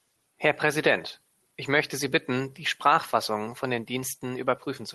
Herr Präsident! Ich möchte Sie bitten, die Sprachfassungen von den Diensten überprüfen zu